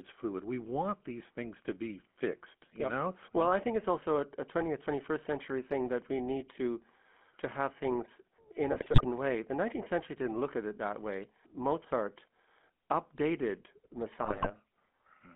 it's fluid. We want these things to be fixed, you yep. know? Well, I think it's also a, a, 20th, 21st century thing that we need to to have things in a certain way. The 19th century didn't look at it that way. Mozart updated Messiah